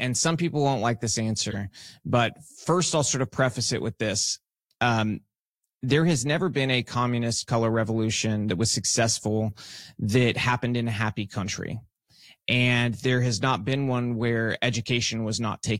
and some people won't like this answer, but first I'll sort of preface it with this. Um, there has never been a communist color revolution that was successful that happened in a happy country. And there has not been one where education was not taken